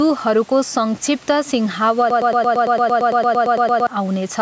बिन्दुहरूको सङ्क्षिप्त सिंहावलोकन आउनेछ।